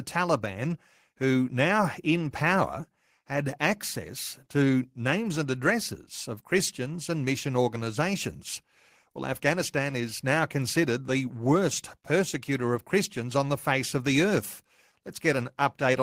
Taliban, who now in power had access to names and addresses of Christians and mission organizations. Well, Afghanistan is now considered the worst persecutor of Christians on the face of the earth. Let's get an update